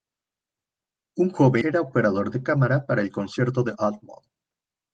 Un joven era operador de cámara para el concierto de Altamont.